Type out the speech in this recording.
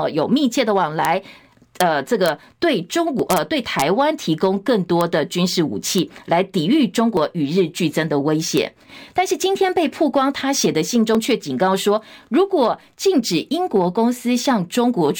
哦有密切的往来。呃，这个对中国呃对台湾提供更多的军事武器，来抵御中国与日俱增的威胁。但是今天被曝光，他写的信中却警告说，如果禁止英国公司向中国